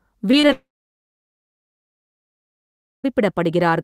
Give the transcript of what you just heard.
வீரர்கள் குறிப்பிடப்படுகிறார்கள்.